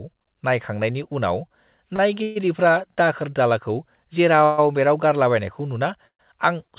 नायखांनायनि उनाव नायगिरिफ्रा दाखोर-दालाखौ जेराव-मेराव गारलाबायनायखौ नुना आं